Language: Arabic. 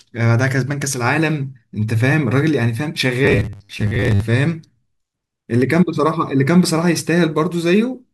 آه ده كسبان كاس العالم انت فاهم الراجل يعني فاهم شغال شغال فاهم اللي كان بصراحة اللي كان بصراحة يستاهل برضو زيه